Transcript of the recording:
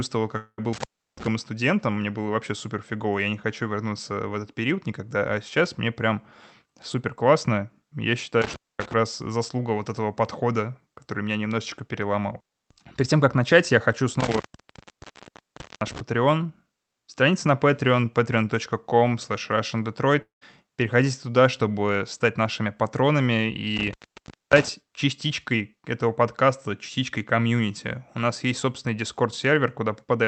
чувствовал, когда был и студентом. Мне было вообще супер фигово. Я не хочу вернуться в этот период никогда. А сейчас мне прям супер классно. Я считаю, раз заслуга вот этого подхода, который меня немножечко переломал. Перед тем, как начать, я хочу снова Patreon. Страница на Patreon, patreon.com slash russiandetroit. Переходите туда, чтобы стать нашими патронами и частичкой этого подкаста, частичкой комьюнити. У нас есть собственный Discord-сервер, куда попадают